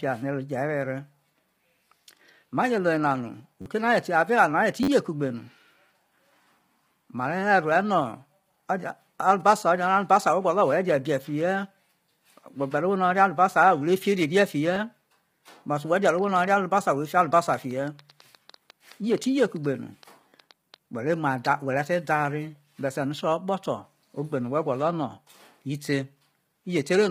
fio̠ no̠ je̠ were maje ino̠ o̠yena no uke na je̠ ti avo̠ eware na je ti ye ku gbe no mare re rue no̠ arobasa o̠jo̠no̠ aro arobosa wo gwo̠lo̠ we̠ ve̠ biye̠ fiye̠ whe̠ gbe̠ ro̠ owho no̠ o̠re̠ re arobosa na we ve fi ererie̠ fiye̠ but wo̠ te̠ ro owho no̠ o̠re̠ re arobosa we ve fi arobosa fiye̠ ije ti ye kugbe no we̠ ve ti da ri be̠se no o̠ te ro kpo̠to̠ egbe na we̠ gwo̠lo̠ no̠ ite, ije te ere